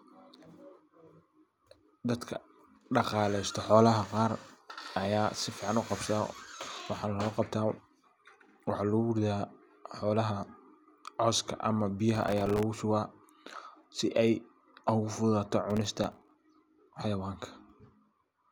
dadka dhaqalesto xolaha qaar ayaa si fican u qabta. Waxana loo qabta waxa lagu ridha xolaha cawska ama biyaha aya lagu shubaa si ay ugu fududhato cunista xayawanka.